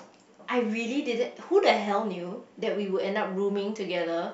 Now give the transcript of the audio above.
I really didn't who the hell knew that we would end up rooming together